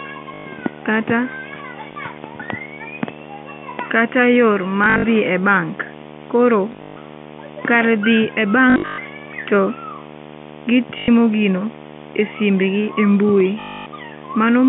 kata kata yor madhi e bank. Koro kar dhi e bank to gitimo gino e simbgi e mbui. Mano